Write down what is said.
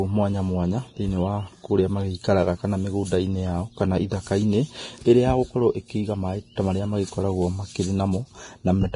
mwanya mwanya thĩ-inĩ wa kũrĩa magĩikaraga kana mĩgũnda-inĩ yao kana ithakainĩ, ĩrĩa ya gũkorwo ĩkĩiga maĩ ta marĩa magĩkoragwo makĩrĩ namo na mategũ